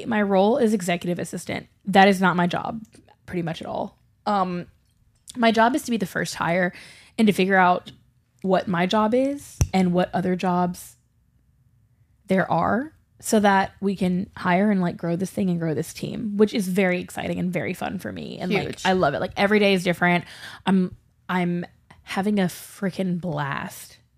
my role is executive assistant. That is not my job pretty much at all. Um my job is to be the first hire and to figure out what my job is and what other jobs there are so that we can hire and like grow this thing and grow this team, which is very exciting and very fun for me. And Huge. like I love it. Like every day is different. I'm I'm having a freaking blast